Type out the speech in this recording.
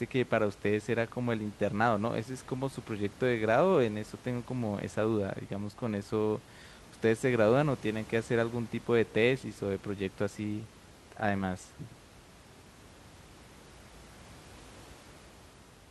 que para ustedes era como el internado, ¿no? ¿Ese es como su proyecto de grado? En eso tengo como esa duda. Digamos, con eso, ¿ustedes se gradúan o tienen que hacer algún tipo de tesis o de proyecto así además?